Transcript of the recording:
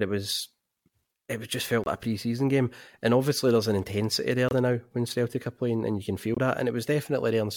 it was it was just felt like a pre-season game. And obviously, there's an intensity there now when Celtic are playing, and you can feel that. And it was definitely there on